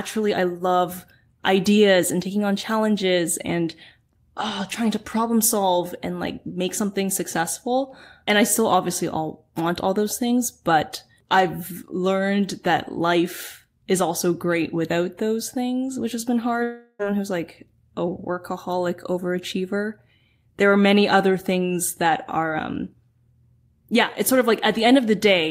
naturally I love ideas and taking on challenges and oh, trying to problem solve and like make something successful. And I still obviously all want all those things, but I've learned that life is also great without those things, which has been hard someone who's like a workaholic overachiever. There are many other things that are, um, yeah, it's sort of like at the end of the day,